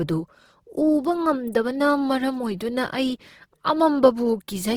ꯎꯕ ꯉꯝꯗꯕꯅ ꯃꯔꯝ ꯑꯣꯏꯗꯨꯅ ꯑꯩ ꯑꯃꯝꯕꯕꯨ ꯀꯤꯖꯩ꯫